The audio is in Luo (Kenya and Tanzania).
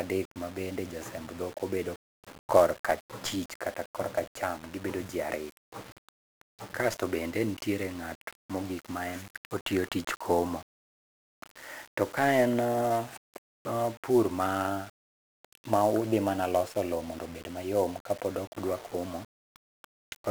adek mabende ja semb dhok obedo korka achich kata korka acham, gibedo jii ariyo. Kasto bende nitie ng'at mogik matiyo tich komo. To kaen pur ma, ma udhi mana loso loo mondo obed mayom kapod ok udwa komo,